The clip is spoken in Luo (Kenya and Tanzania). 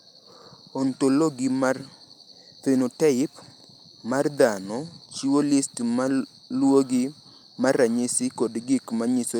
"Ontologi mar phenotaip mar dhano chiwo list ma luwogi mag ranyisi kod gik ma nyiso